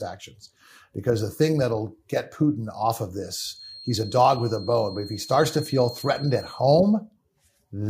transactions, because the thing that'll get Putin off of this. He's a dog with a bone, but if he starts to feel threatened at home,